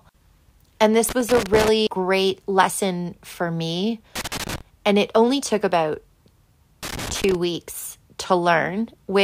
And this was a really great lesson for me. And it only took about two weeks to learn,